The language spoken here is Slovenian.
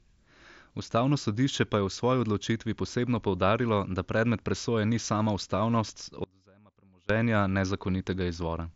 Ustavno sodišče pa je v svoji odločitvi posebno poudarilo, da predmet presoje ni sama ustavnost premoženja nezakonitega izvora.